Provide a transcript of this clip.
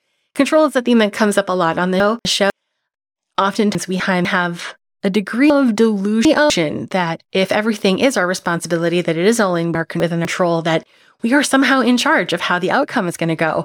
Control is a theme that comes up a lot on this show. Oftentimes, we have a degree of delusion that if everything is our responsibility, that it is only within our control, that we are somehow in charge of how the outcome is going to go.